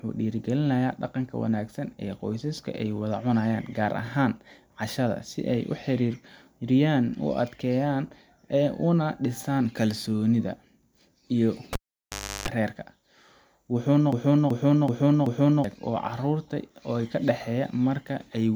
dhiirrigelinayaa dhaqanka wanaagsan ee ah in qoysaska ay wada cunaan gaar ahaan cashada si ay xiriirkooda u adkeeyaan una dhisaan kalsoonida iyo reerka. Wuxuu noqon oo caruurta u dhaxaysa marka ay